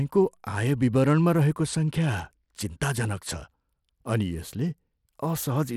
आय विवरणमा रहेको सङ्ख्या चिन्ताजनक छ, अनि यसले असहज